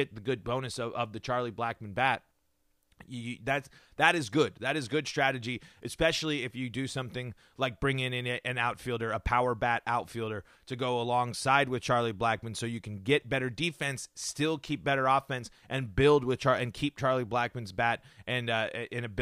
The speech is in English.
get the good bonus of, of the charlie blackmon bat you, that's that is good. That is good strategy, especially if you do something like bring in an outfielder, a power bat outfielder to go alongside with Charlie Blackmon, so you can get better defense, still keep better offense, and build with Char and keep Charlie Blackmon's bat and uh, and